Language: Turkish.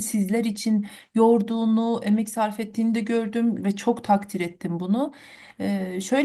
sizler için yorduğunu, emek sarf ettiğini de gördüm ve çok takdir ettim bunu. Ee, şöyle